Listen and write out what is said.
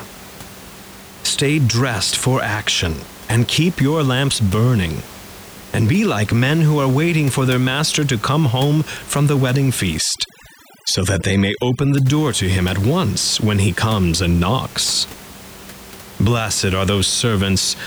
Stay dressed for action and keep your lamps burning. And be like men who are waiting for their master to come home from the wedding feast, so that they may open the door to him at once when he comes and knocks. Blessed are those servants